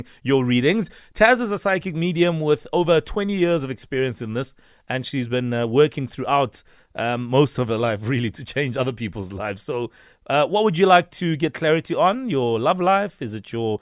your readings. Taz is a psychic medium with over 20 years of experience in this, and she's been uh, working throughout um, most of her life, really, to change other people's lives. So, uh, what would you like to get clarity on? Your love life? Is it your